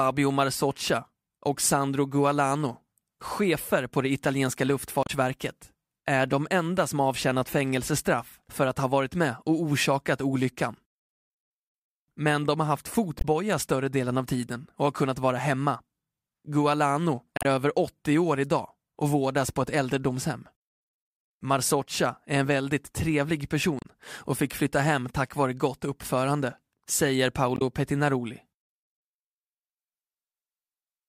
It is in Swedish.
Fabio Marsoccia och Sandro Gualano, chefer på det italienska luftfartsverket, är de enda som avtjänat fängelsestraff för att ha varit med och orsakat olyckan. Men de har haft fotboja större delen av tiden och har kunnat vara hemma. Gualano är över 80 år idag och vårdas på ett äldredomshem. Marsoccia är en väldigt trevlig person och fick flytta hem tack vare gott uppförande, säger Paolo Pettinaroli